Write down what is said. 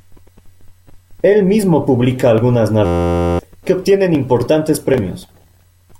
Él mismo publica algunas narraciones, que obtienen importantes premios.